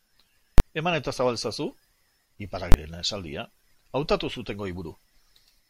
Eman eta zabal ezazu, Iparragirreren esaldia, hautatu zuten goiburu.